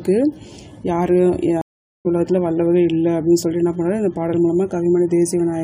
யாரும் உலகத்தில் வல்லவர்கள் இல்லை அப்படின்னு சொல்லிட்டு என்ன பண்ணுறாரு இந்த பாடல் மூலமாக கவிமணி தேசிய விநாயகம்